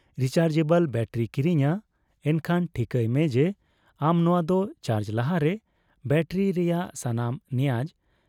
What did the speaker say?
rechargeable battery ᱠᱤᱨᱤᱧᱟ ᱮᱱᱠᱷᱟᱱ ᱴᱷᱤᱠᱟᱹᱭ ᱢᱮ ᱡᱮ ᱟᱢ ᱱᱚᱣᱟ ᱫᱚ ᱪᱟᱡ ᱞᱟᱦᱟᱨᱮ ᱵᱮᱴᱟᱨᱤ ᱨᱮᱭᱟᱜ ᱥᱟᱱᱟᱢ ᱱᱮᱭᱟᱫ